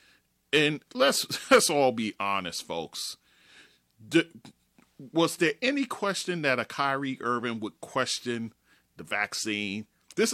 and let's let's all be honest, folks. D- was there any question that a Kyrie Irving would question the vaccine? This